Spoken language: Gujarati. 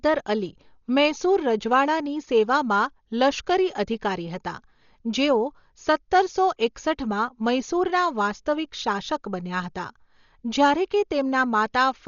હૈદર અલી, મૈસૂર રજવાડાની સેવામાં લશ્કરી અધિકારી હતા, જેઓ સત્તરસો એકસઠમાં મૈસૂરના વાસ્તવિક શાસક બન્યા હતા, જ્યારે કે તેમનાં માતા